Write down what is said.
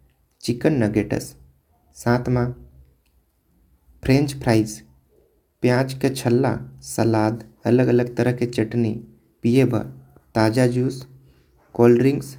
Chicken nuggets सात म french franchise प्याज का छल्ला सलाद। अलग अलग तरह के चटनी पिए बर ताजा जूस कोल्डिंक्स।